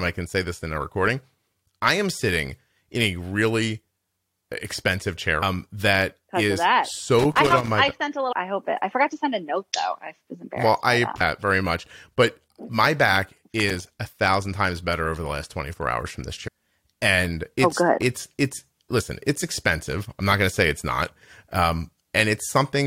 I can say this in a recording. I am sitting in a really expensive chair Um, that is that. so good hope, on my. I sent a little I hope it. I forgot to send a note though. I was embarrassed. Well, I that. that very much, but my back is a thousand times better over the last 24 hours from this chair. And oh, it's, oh, it's, it's, listen, it's expensive. I'm not going to say it's not. Um, and it's something